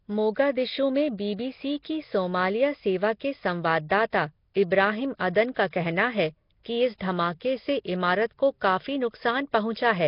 Mogadishu में BBC की Somalia सेवा के संवाददाता, इब्राहिम अदन का कहना है, कि इस धमाके से इमारत को काफ़ी नुकसान पहुंचा है.